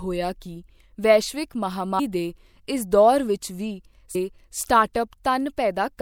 ਹੋਇਆ ਕਿ ਵੈਸ਼ਵਿਕ ਮਹਾਮਾਰੀ ਦੇ ਇਸ ਦੌਰ ਵਿੱਚ ਵੀ ਸਾਡੇ ਸਟਾਰਟਅੱਪ ਧਨ ਪੈਦਾ